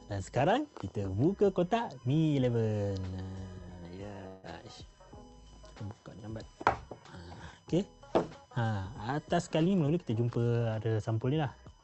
Dan sekarang kita buka kotak Mi 11. Ah, ya. Kita buka ni lambat. Ah, okay. Ha, atas sekali ni mula-mula kita jumpa ada sampul ni lah.